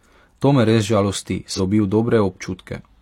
To me res žalosti, dobil dobre občutke.